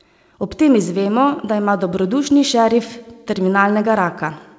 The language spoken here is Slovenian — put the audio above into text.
Ob tem izvemo, da ima dobrodušni šerif terminalnega raka.